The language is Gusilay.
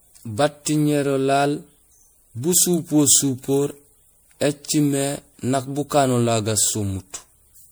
Batiŋéér olaal busupoor supoor écimé nak bukanolaal gasomuut